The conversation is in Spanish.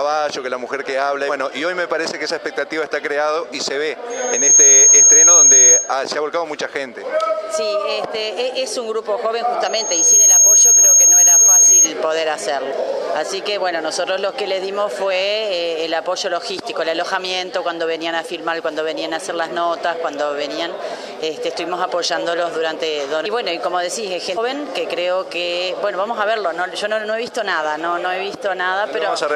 caballo, que la mujer que habla bueno, y hoy me parece que esa expectativa está creado y se ve en este estreno donde ah, se ha volcado mucha gente. Sí, este, e, es un grupo joven justamente y sin el apoyo creo que no era fácil poder hacerlo. Así que bueno, nosotros lo que les dimos fue eh, el apoyo logístico, el alojamiento, cuando venían a firmar, cuando venían a hacer las notas, cuando venían, este, estuvimos apoyándolos durante, durante bueno, y como decís, gente joven que creo que, bueno, vamos a verlo, yo no, he visto nada, no, no he visto nada, pero... No vamos a